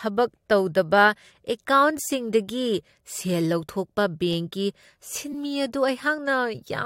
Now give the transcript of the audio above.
ꯊꯕꯛ ꯇꯧꯗꯕ ꯑꯦꯀꯥꯎꯟꯠꯁꯤꯡꯗꯒꯤ ꯁꯦꯜ ꯂꯧꯊꯣꯛꯄ ꯕꯦꯡꯛꯀꯤ ꯁꯤꯟꯃꯤ ꯑꯗꯨ ꯑꯩꯍꯥꯛ